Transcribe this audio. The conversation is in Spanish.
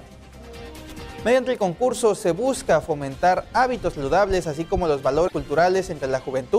Mediante el concurso se busca fomentar hábitos saludables, así como los valores culturales entre la juventud,